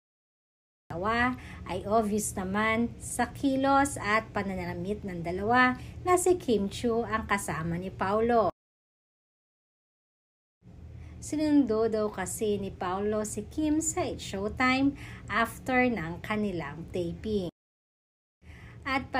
dalawa, ay obvious naman sa kilos at pananamit ng dalawa na si Kim Chu ang kasama ni Paulo. Sinundo daw kasi ni Paulo si Kim sa It Showtime after ng kanilang taping. At